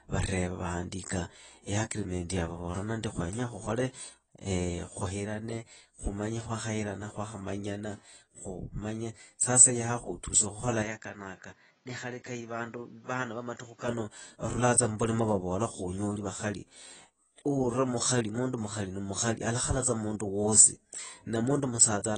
vareva vahandika i agreement vavolana ndi khwenya khuhilane, khumanye khwakhahirana khwakhamanya, sasa yaha khutushi khola yaka naaka. Nikhali ka vana va matukhu kanu varulaatsa mbulimo vavola khuunyoli vakhali, uhura mundu mukhali ni mukhali alakhalatsa mundu wosi, na mundu musatsa